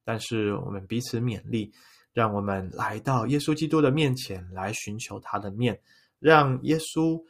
但是我们彼此勉励，让我们来到耶稣基督的面前，来寻求他的面，让耶稣